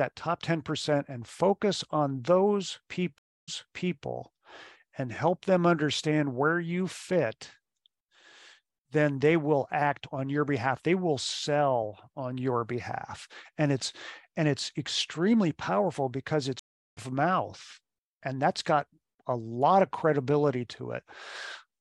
that top 10% and focus on those people and help them understand where you fit then they will act on your behalf. They will sell on your behalf. And it's and it's extremely powerful because it's of mouth. And that's got a lot of credibility to it.